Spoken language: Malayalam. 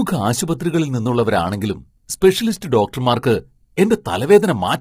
ആശുപത്രികളിൽ നിന്നുള്ളവരാണെങ്കിലും സ്പെഷ്യലിസ്റ്റ് ഡോക്ടർമാർക്ക് എന്റെ തലവേദന